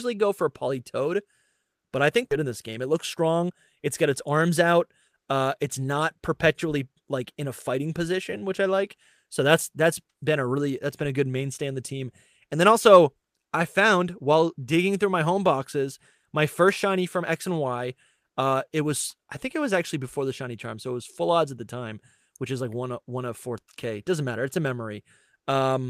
go for a Politoed, but I think good in this game. It looks strong. It's got its arms out. Uh, it's not perpetually like in a fighting position, which I like. So that's that's been a really that's been a good mainstay on the team. And then also I found while digging through my home boxes, my first shiny from X and Y. Uh, it was I think it was actually before the shiny charm, so it was full odds at the time, which is like one one of four k. Doesn't matter, it's a memory. Um,